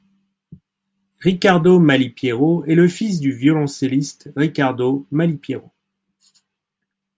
Riccardo Malipiero est le fils du violoncelliste Riccardo Malipiero.